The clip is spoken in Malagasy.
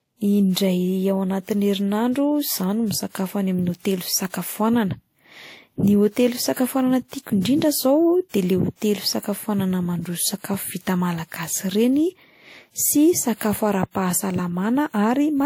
Indray ao anatin'ny herinandro izaho no misakafo any amin'ny hôtely fisakafoanana, ny hôtely fisakafoanana tiako indrindra izao de le hôtely fisakfo